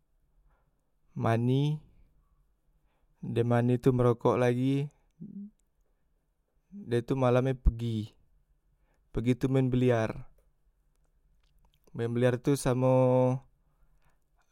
mani, dem mandi tu ngerokok lagi, de tu malam e pegi, pegi tu main biliar, main biliar tu samo